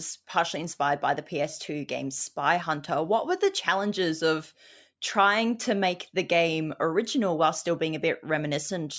partially inspired by the PS2 game Spy Hunter. What were the challenges of trying to make the game original while still being a bit reminiscent